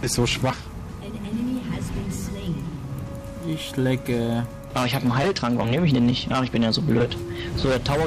nicht so schwach. Ich lecke. Ah, ich habe einen Heiltrank. Warum nehme ich den nicht? Ah, ich bin ja so blöd. So, der Tower